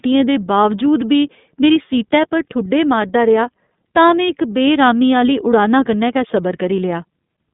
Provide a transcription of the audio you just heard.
विनतियें दे बावजूद बी मेरी सीटै पर ठुड्डे मारदा रेहा तां में इक बेरामी आह्‌ली उड़ाना कन्नै गै सबर करी लेआ।